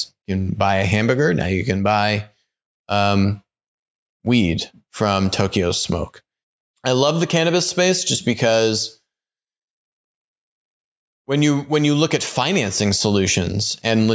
You can buy a hamburger. Now you can buy um, weed from Tokyo Smoke. I love the cannabis space just because when you when you look at financing solutions and